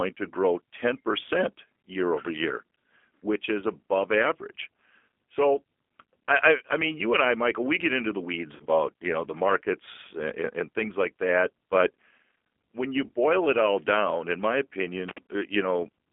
to grow 10% year over year, which is above average. So, I, I, mean, you and I, Michael, we get into the weeds about you know the markets and, and things like that, but when you boil it all down, in my opinion, uh, you know,